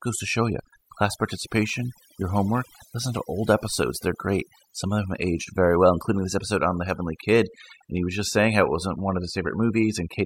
goes to show you class participation, your homework. Listen to old episodes, they're great. Some of them aged very well, including this episode on The Heavenly Kid. And he was just saying how it wasn't one of his favorite movies, and Kate